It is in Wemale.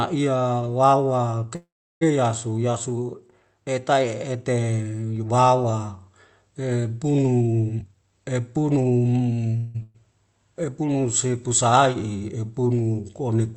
ma'iya wawa kei yasu yasuhu etaie'e yuwawa e punum e punu sipu sahai'i epunu kone